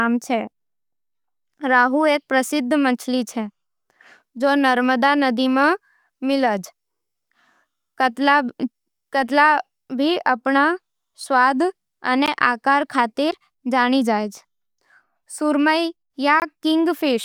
होवे। रोहू एक प्रसिद्ध मछली है, जे नर्मदा नदी में पाई जावे। कतला भी अपणे स्वाद अने आकार खातिर जानी जावेज। सुरमई या किंगफिश